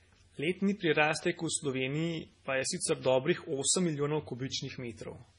Letni prirastek v Sloveniji pa je sicer dobrih osem milijonov kubičnih metrov.